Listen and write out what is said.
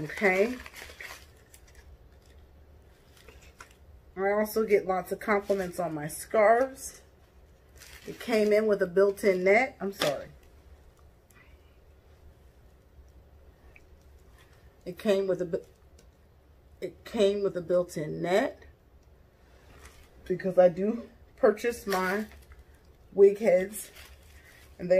Okay. I also get lots of compliments on my scarves. It came in with a built-in net. I'm sorry. It came with a it came with a built-in net because I do purchase my wig heads and they